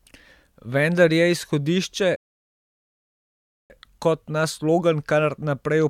Vendar je izhodišče, kot nas Logan kar naprej